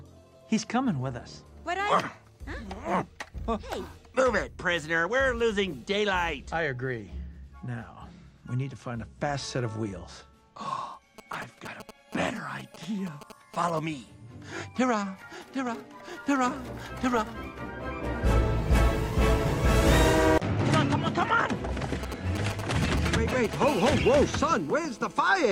He's coming with us. But I. huh? hey. Move it, prisoner. We're losing daylight. I agree. Now, we need to find a fast set of wheels. Oh, I've got a better idea. Follow me. Ta-ra, ta-ra, Wait, ho, ho, whoa, son, where's the fire